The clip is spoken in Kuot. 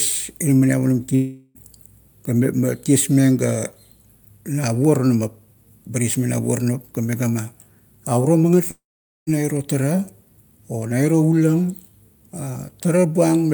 ties inaminiap onim ga tiesmeng ga na iro tara, o nairo ulang. Tara buang